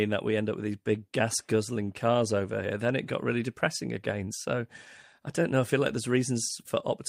that we end up with these big gas guzzling cars over here, then it got really depressing again. So I don't know. I feel like there's reasons for